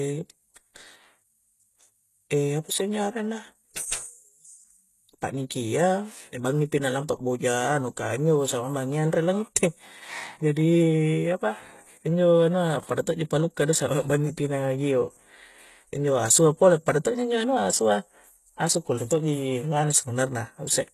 e' apa isse' injo arengna e' pa'nikia e' banging' pi' na lampa' boja anu' kah injo' sammangian' re' lalette', jadi apa injo' anua' pada to'ji palukka' do' saat' banging'ki na gio', injo' asua' pole' pada to' injo' nu nganua' sua', asu' kulle' to'ji nganu' sebenarna' usse'